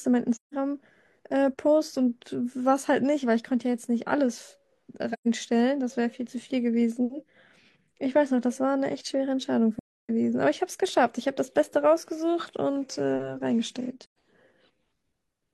in meinen Instagram-Post und was halt nicht, weil ich konnte ja jetzt nicht alles reinstellen. Das wäre viel zu viel gewesen. Ich weiß noch, das war eine echt schwere Entscheidung für gewesen. Aber ich habe es geschafft. Ich habe das Beste rausgesucht und äh, reingestellt.